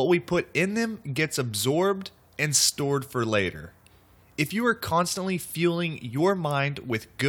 we put in them gets absorbed and stored for later. If you are constantly fueling your mind with